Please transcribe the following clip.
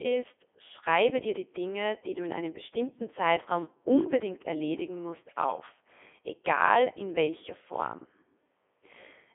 ist, schreibe dir die Dinge, die du in einem bestimmten Zeitraum unbedingt erledigen musst, auf, egal in welcher Form.